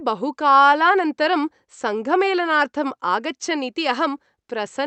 बहुकालानन्तरं सङ्घमेलनार्थम् आगच्छन् इति अहं